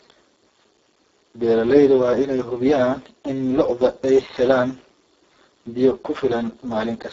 Beeralayda waa in ay hubiyaan in lo'doodu ay helaan biyo ku filan maalin